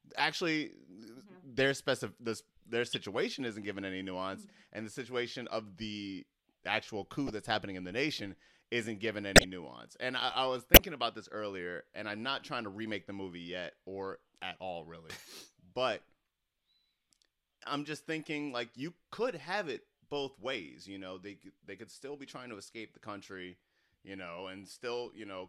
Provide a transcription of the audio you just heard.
actually their specif- this, their situation isn't given any nuance and the situation of the actual coup that's happening in the nation isn't given any nuance. And I, I was thinking about this earlier, and I'm not trying to remake the movie yet or at all, really. but I'm just thinking like you could have it both ways. You know, they they could still be trying to escape the country, you know, and still you know